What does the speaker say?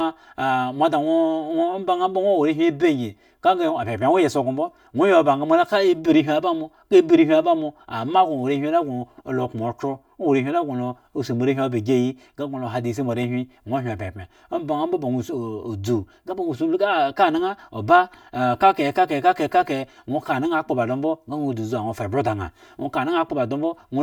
mo ada ŋwo ŋwo omba ŋha mbo ŋwo wo arehwin abi angyi kage opyapyan wo iyieson gŋo mbo ŋwo ya ba nga mola ka abi arehi ana mo, ka bi arehi aba mo, ama ogŋo woarehwi la gŋo ola okpŋa okhro ŋwo wo arehwin la osi moarehwin ba igiayi nga gŋo la hada isi moarehwin toh ŋwo hyen pyapyan, omba ŋha mbo ba ŋwo sa udzu nga ba ŋwo sa lu la ka anaŋha oba ka ekahe ka ekahe ka ekahe ŋwo ka anaŋha kpo ba do mbo nga ŋwo dzu bzu ŋha ŋwo fa ebwe da ŋha, ŋwo ka anaŋha kpo ba do mbo ŋwo